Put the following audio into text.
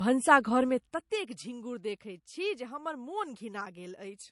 भानसघरमे ततेक झिँगुर देखैत छी जे हमर मोन घिना गेल अछि।